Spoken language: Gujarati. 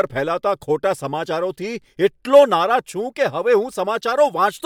પર ફેલાતા ખોટા સમાચારોથી એટલો નારાજ છું કે હવે હું સમાચારો વાંચતો